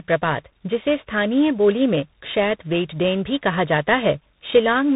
जलप्रपात, जिसे स्थानीय बोली में क्षैद वेइटडेन भी कहा जाता है, शिलांग